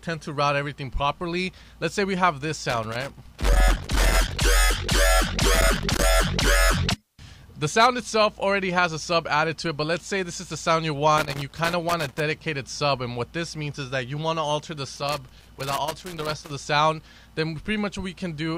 tend to route everything properly. Let's say we have this sound, right? The sound itself already has a sub added to it, but let's say this is the sound you want and you kind of want a dedicated sub. And what this means is that you want to alter the sub without altering the rest of the sound. Then pretty much what we can do